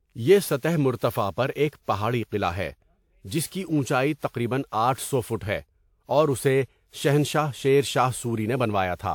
یہ سطح مرتفع پر ایک پہاڑی قلعہ ہے جس کی اونچائی تقریباً آٹھ سو فٹ ہے اور اسے شہنشاہ شیر شاہ سوری نے بنوایا تھا.